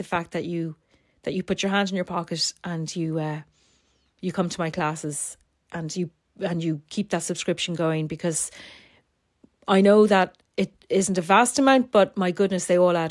the fact that you that you put your hand in your pocket and you uh, you come to my classes and you and you keep that subscription going because I know that it isn't a vast amount, but my goodness, they all add